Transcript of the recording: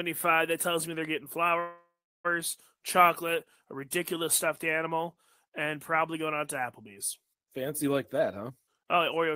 75, that tells me they're getting flowers, chocolate, a ridiculous stuffed animal, and probably going out to Applebee's. Fancy like that, huh? Oh, Oreo